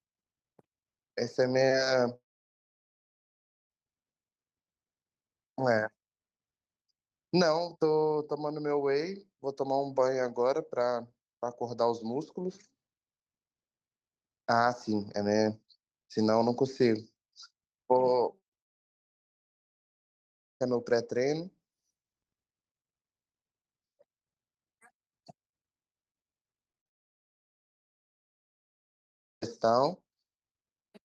Essa é a minha É. Não, tô tomando meu whey, vou tomar um banho agora pra pra acordar os músculos. Ah, sim, é mesmo. Senão eu não consigo. Vou, é meu pré-treino. digestão.